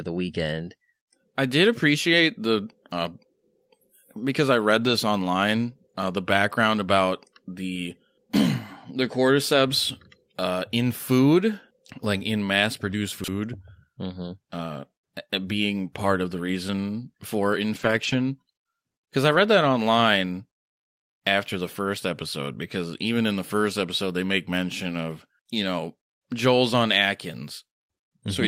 the weekend. I did appreciate the uh because I read this online, uh the background about the the cordyceps uh, in food, like in mass produced food, mm-hmm. uh, being part of the reason for infection. Because I read that online after the first episode, because even in the first episode, they make mention of, you know, Joel's on Atkins. Mm-hmm. So he's